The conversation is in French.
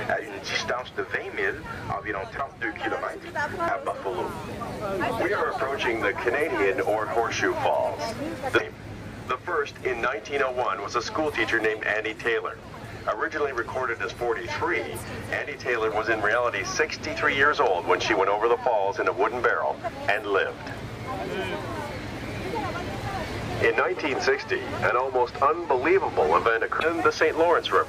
à une distance de 20 000, environ 32 km, à Buffalo. We are approaching the Canadian or Horseshoe Falls. The, first in 1901 was a teacher named Taylor. Originally recorded as 43, Andy Taylor was in reality 63 years old when she went over the falls in a wooden barrel and lived. In 1960, an almost unbelievable event occurred in the St. Lawrence River